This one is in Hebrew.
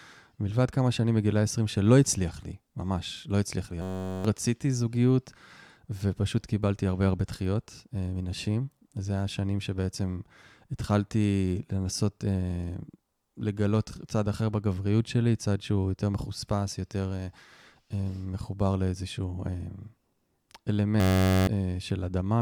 מלבד כמה שנים בגילה 20 שלא הצליח לי, ממש, לא הצליח לי. רציתי זוגיות, ופשוט קיבלתי הרבה הרבה דחיות אה, מנשים. זה השנים שבעצם התחלתי לנסות אה, לגלות צד אחר בגבריות שלי, צד שהוא יותר מחוספס, יותר... אה, מחובר לאיזשהו אמ, אלמנט אה, של אדמה,